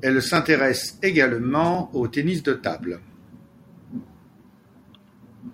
Elle s'intéresse également au tenis de table.